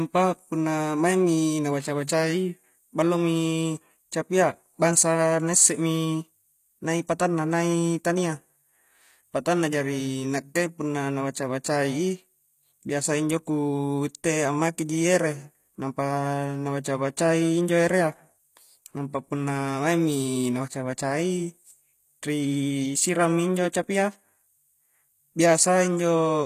nampa punna maing mi na baca-bacai ballomi capia bangsa na issemi nai patanna nai tania patanna jari nakke punna na baca-bacai i biasa injo kuutte ammake ji ere nampa na baca-bacai injo erea nampa punna maingi na baca-bacai ri sirang minjo capia biasa injo